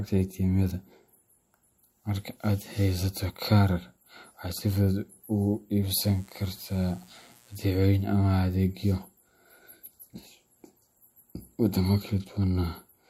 ATMyada. Marka aad haysato kaarka , waxaad si fudud ugu iibsan kartaa badeecooyin ama adeegyo waddamo kala duwan ah,